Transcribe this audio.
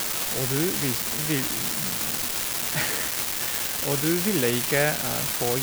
og du vis vil Og du ville ikke få